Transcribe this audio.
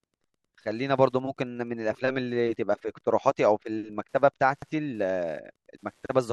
خلينا برضو ممكن من الافلام اللي تبقى في اقتراحاتي او في المكتبه بتاعتي ال- المكتبه